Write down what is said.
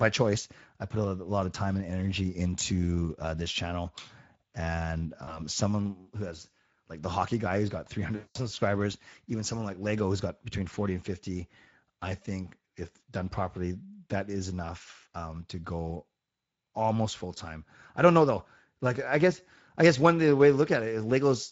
choice I put a lot of time and energy into uh, this channel. And um, someone who has like the hockey guy who's got 300,000 subscribers, even someone like Lego who's got between 40 and 50, I think if done properly, that is enough um, to go almost full time. I don't know though. Like I guess I guess one way to look at it is Legos